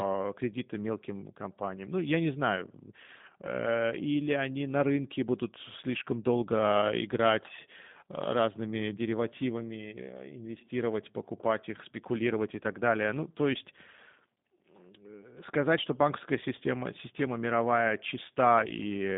кредиты мелким компаниям. Ну, я не знаю. Э, или они на рынке будут слишком долго играть э, разными деривативами, э, инвестировать, покупать их, спекулировать и так далее. Ну, то есть сказать, что банковская система, система мировая чиста и